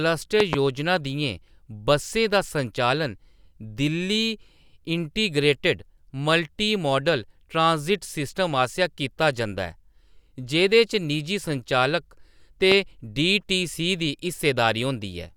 Cluster योजना दियें बसें दा संचालन Delhi integrated multi modal transit system आसेआ कीता जंदा ऐ, जेह्‌‌‌दे च निजी संचालक ते डी.टी.सी. दी हिस्सेदारी होंदी ऐ।